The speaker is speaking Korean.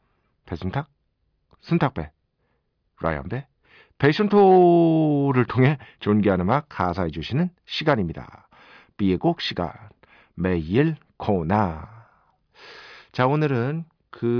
배순탁, 순탁배, 라이언배, 베이션토를 통해 존귀한 음악 가사해 주시는 시간입니다. B의 곡 시간, 매일 코나. 자, 오늘은 그